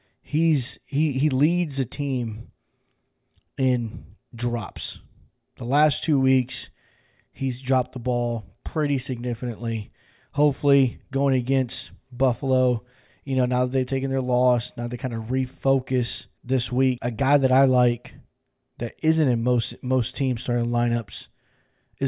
He's he he leads the team in drops. The last two weeks, he's dropped the ball pretty significantly. Hopefully, going against Buffalo, you know, now that they've taken their loss, now they kind of refocus this week. A guy that I like that isn't in most most team starting lineups is